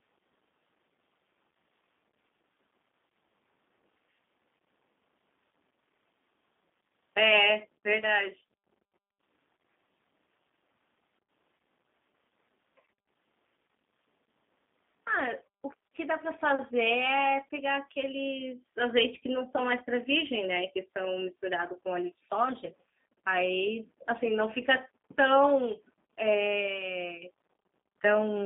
É, verdade. Ah, o que dá para fazer é pegar aqueles azeites que não são extra virgem, né? Que são misturados com óleo de soja. Aí, assim, não fica tão, é, tão